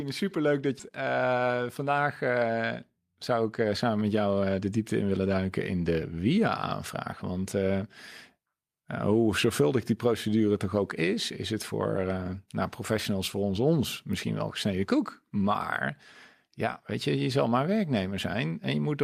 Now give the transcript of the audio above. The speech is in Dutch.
superleuk dat je Eh, vandaag eh, zou ik eh, samen met jou de diepte in willen duiken in de WIA-aanvraag. Want hoe zorgvuldig die procedure toch ook is, is het voor nou, professionals voor ons, ons misschien wel gesneden koek. Maar ja, weet je, je zal maar werknemer zijn en je moet